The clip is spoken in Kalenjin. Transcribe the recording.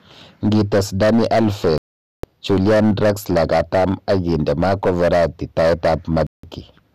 Ngites Dani Alfes, Chulian Draxler katam ak inde Marco Veratti tait ab mapeki